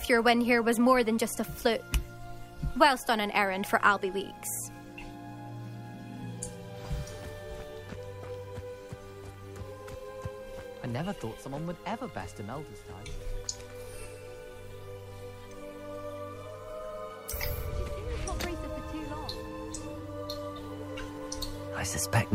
if your win here was more than just a fluke. Whilst on an errand for Albie Weeks. never thought someone would ever best Elder's time. I suspect